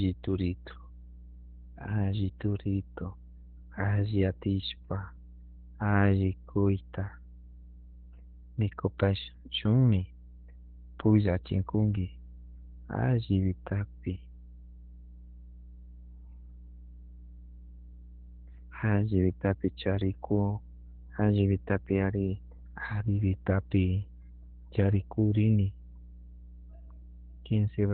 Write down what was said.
turito alli turitu alli atillpa alli cuyta mikupashunmi pullachikunmi alli pitapi allibitapi cahrikun allibitapiyari ari pitapi charikurini quince